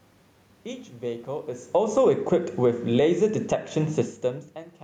each vehicle is also equipped with laser detection systems and